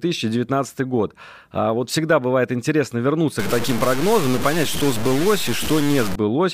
2019 год. А вот всегда бывает интересно вернуться к таким прогнозам и понять, что сбылось и что не сбылось.